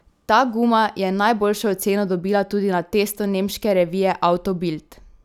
Ta guma je najboljšo oceno dobila tudi na testu nemške revije Auto Bild.